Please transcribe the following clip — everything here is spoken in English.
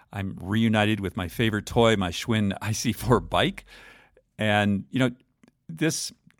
I'm reunited with my favorite toy, my Schwinn IC4 bike, and you know, this